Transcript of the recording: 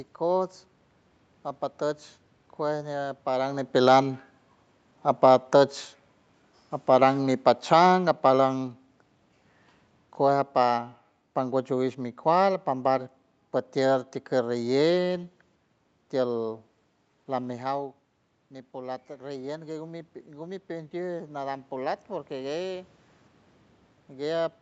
Ikods apatuch cueñie paran nipelam apatuch aparam mi pachanga, aparam cuej apa panguechiueld mi cuald pambar tikier chile relleno tield lamejaur